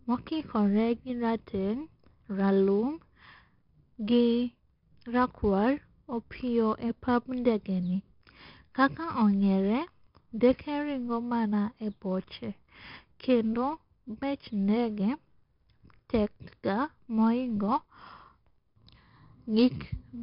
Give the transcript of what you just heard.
mokikore gi rateng', ralum gi rakwar opiyo e pab ndegeni. Kaka ong'ere ndeke ringo mana e boche, kendo bech ndege tekga mohingo mek